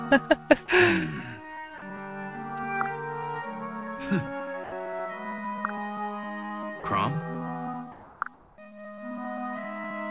Hmm. Chrom?